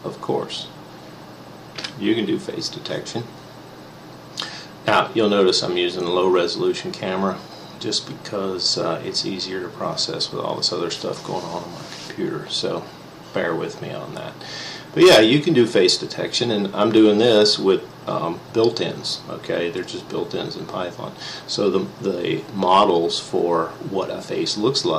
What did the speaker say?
of course you can do face detection now you'll notice I'm using a low resolution camera just because uh, it's easier to process with all this other stuff going on on my computer so bear with me on that. But yeah, you can do face detection, and I'm doing this with um, built-ins, okay? They're just built-ins in Python. So the, the models for what a face looks